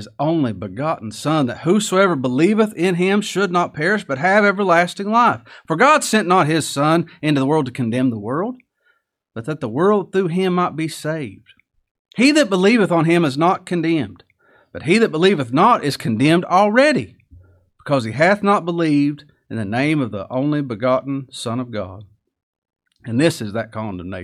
his only begotten Son, that whosoever believeth in him should not perish, but have everlasting life. For God sent not his Son into the world to condemn the world, but that the world through him might be saved. He that believeth on him is not condemned, but he that believeth not is condemned already because he hath not believed in the name of the only begotten Son of God. And this is that condemnation